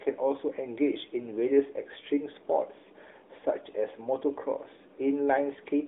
can also engage in various extreme sports such as motocross inline skating